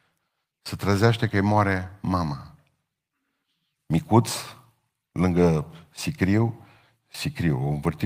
se trezește că îi moare mama. Micuț, lângă Sicriu, Sicriu, o învârtit-o